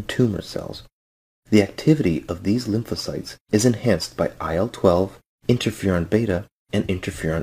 tumor cells. The activity of these lymphocytes is enhanced by IL-12, interferon beta, and interferon